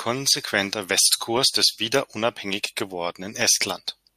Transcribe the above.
konsequenter Westkurs des wieder unabhängig gewordenen Estland.